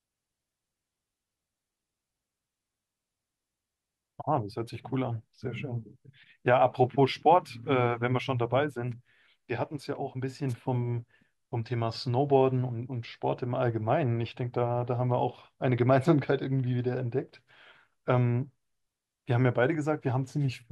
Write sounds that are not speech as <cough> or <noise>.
Ah, das hört sich cool an. Sehr schön. Ja, apropos Sport, äh, wenn wir schon dabei sind, wir hatten es ja auch ein bisschen vom, vom Thema Snowboarden und, und Sport im Allgemeinen. Ich denke, da, da haben wir auch eine <laughs> Gemeinsamkeit irgendwie wieder entdeckt. Ähm, wir haben ja beide gesagt, wir haben ziemlich